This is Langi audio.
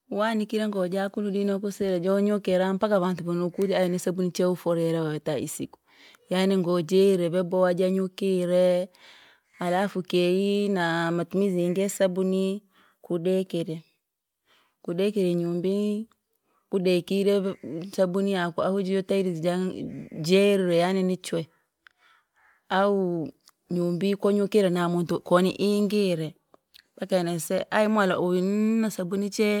wanikire ngoo jaku ludihi nakusire jonyukira mpaka vantu vanokurya ajini sabuni che witfurire weeta isiko. Yaani ngoo jerire vyaboha janyukire, alafu keyi na matumizi yingi ya sabuni, kudekerya, kudekerya inyumba, kudekirya vya- sabuni yakuahu aujiyo tairizi ja- jerire yaan ni chwee. Au nyumba kwa- nyukire na muntu kon- iingire, mpaka eneseya ayi mwala uyu ni na subuni chee